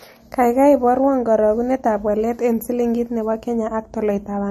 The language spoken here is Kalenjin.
Gagai iborwon karagunetap walet eng' silingit ne po kenya ak tolaitap